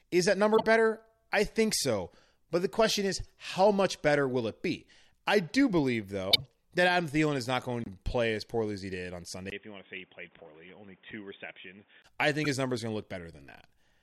is that number better? I think so. But the question is, how much better will it be? I do believe, though, that Adam Thielen is not going to play as poorly as he did on Sunday. If you want to say he played poorly, only two receptions. I think his numbers are going to look better than that.